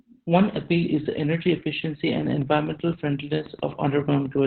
One appeal is the energy efficiency and environmental friendliness of underground